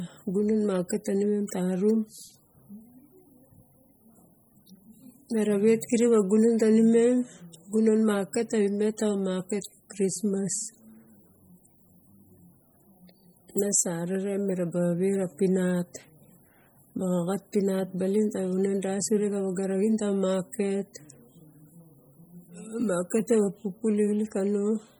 gunon market tanimet tarum. mera vet kirip a gunon tani mem, a gunon market ta vimet tawa market ka krismas ne sarere miraba wera pinat ma xaxat pinat balin tawa unan ure xa waga raxin ta wa market, market tawa pupu lixilik kano.